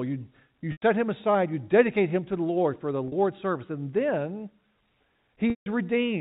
you, you set him aside, you dedicate him to the Lord for the Lord's service, and then he redeemed.